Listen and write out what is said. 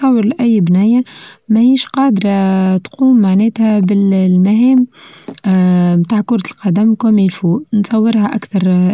لأي بنية ماهيش قادرة تقوم معناتها بالمهام بتاع كرة القدم كما يعرفوا نصورها أكثر